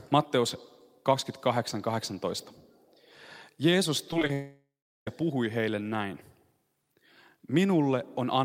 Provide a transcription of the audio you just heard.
Matteus 28, 18. Jeesus tuli ja puhui heille näin. Minulle on